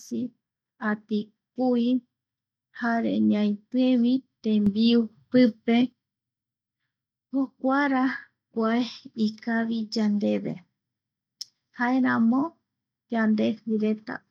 asi, atikuai jare ñaitie vi tembiu pipe jokuara kua ikavi yandeve, jaeramo yandeipi reta